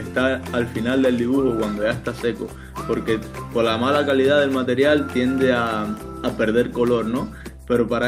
está al final del dibujo cuando ya está seco, porque con la mala calidad del material tiende a, perder color, ¿no? Pero para